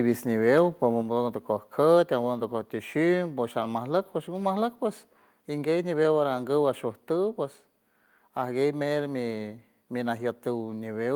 mis mibew por mibew küt, ajdocon tishum pues algumaslak pues ngomaslak pues nguiey ñibew aranguw ashujtuw ajgue mer mi minajier ñiwew